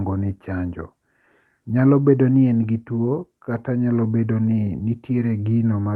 ni chanjo. Nyalo bed ni en gi tuo kata nyalo bedo ni nitiere gino ma